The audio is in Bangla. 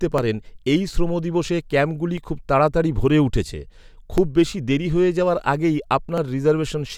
পারেন, "এই শ্রম দিবসে ক্যাম্পগুলি খুব তাড়াতাড়ি ভরে উঠছে! খুব বেশি দেরি হয়ে যাওয়ার আগেই আপনার রিজার্ভেশন